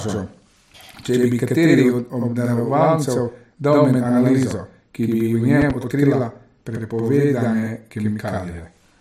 če bi kateri od obdarovancev dal med na analizo, ki bi v njem odkrila prepovedane kemikalije?